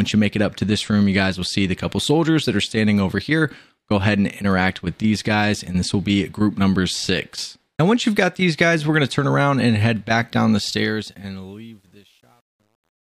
once you make it up to this room, you guys will see the couple soldiers that are standing over here. Go ahead and interact with these guys. And this will be group number six. Now, once you've got these guys, we're going to turn around and head back down the stairs and leave this shop. And we're once again